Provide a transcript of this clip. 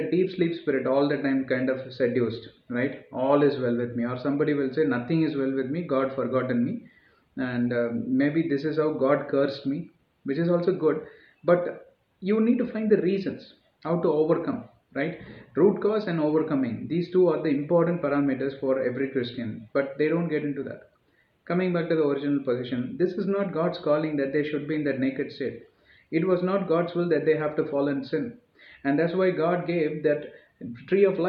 deep sleep spirit all the time kind of seduced right all is well with me or somebody will say nothing is well with me god forgotten me and uh, maybe this is how god cursed me which is also good but you need to find the reasons how to overcome right root cause and overcoming these two are the important parameters for every christian but they don't get into that coming back to the original position this is not god's calling that they should be in that naked state it was not god's will that they have to fall in sin and that's why God gave that tree of